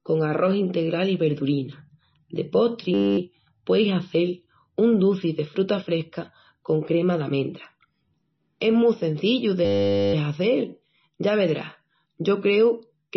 con arrós integral i verdurinas. De postri, pueis hazel un duci de frutas frescas con crema d'amendras. Es mu cenzillu de hazel, ya vedrás, yo creu que